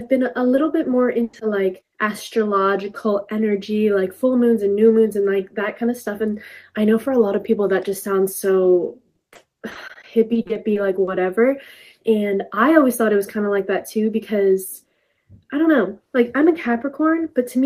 been a little bit more into like astrological energy, like full moons and new moons and like that kind of stuff. And I know for a lot of people that just sounds so hippy dippy, like whatever. And I always thought it was kind of like that too because I don't know. Like, I'm a Capricorn, but to